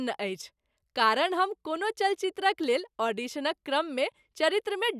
अछि कारण हम कोनो चलचित्रक लेल ऑडिशनक क्रममे चरित्रमे